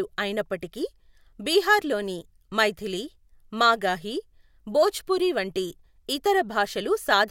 అయినప్పటికీ, బీహార్లోని మైథిలి, మాగాహి, భోజ్పురి వంటి ఇతర భాషలు